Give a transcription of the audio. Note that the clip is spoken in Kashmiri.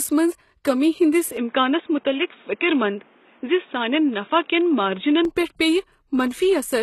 منٛز کمی ہندس امکانس متعلق فکر مند زِ سانین نفع کین مارجینن پیٹھ پییہ منفی اثر